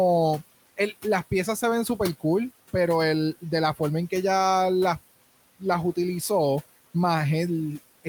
como. las piezas se ven súper cool, pero el, de la forma en que ella las, las utilizó, más el,